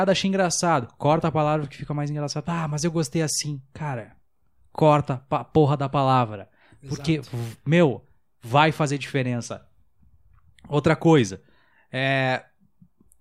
achei engraçado. Corta a palavra que fica mais engraçado. Ah, mas eu gostei assim. Cara, corta a porra da palavra. Exato. Porque, meu, vai fazer diferença. Outra coisa, é,